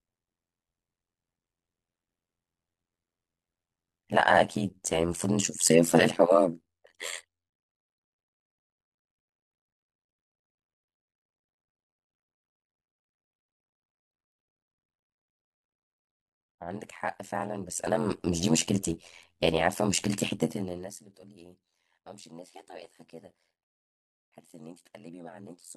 لا اكيد يعني المفروض نشوف صيغة للحوار عندك حق فعلا بس انا م- مش دي مشكلتي يعني عارفة مشكلتي حتة ان الناس اللي بتقولي ايه او مش الناس هي طريقتها كده حتة ان انت تقلبي مع ان انت تصبي